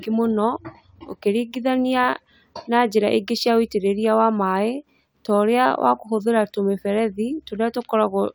mũno ũkĩringithania na njĩra ingĩ cia ũitĩrĩria wa maĩ tũrĩa wa kũhũthĩra tũmĩberethi tũrĩa tũkoragwo